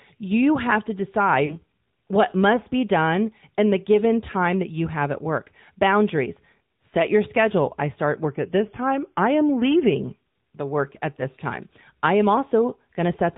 you have to decide what must be done in the given time that you have at work. Boundaries set your schedule. I start work at this time. I am leaving the work at this time. I am also going to set the